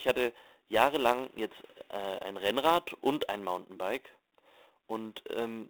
ich hatte jahrelang jetzt äh, ein Rennrad und ein Mountainbike. Und ähm,